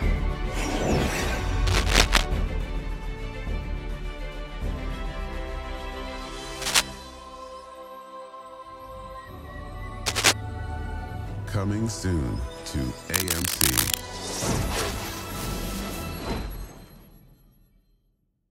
Coming soon to AMC.